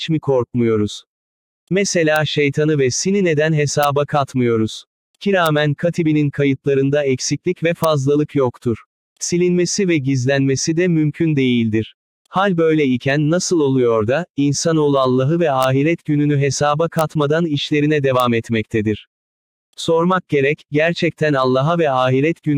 mi korkmuyoruz? Mesela şeytanı ve sini neden hesaba katmıyoruz? Kiramen katibinin kayıtlarında eksiklik ve fazlalık yoktur. Silinmesi ve gizlenmesi de mümkün değildir. Hal böyleyken nasıl oluyor da, insanoğlu Allah'ı ve ahiret gününü hesaba katmadan işlerine devam etmektedir? Sormak gerek, gerçekten Allah'a ve ahiret